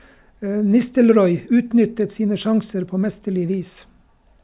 Nistelrooy utnyttet sine sjanser på mesterlig vis.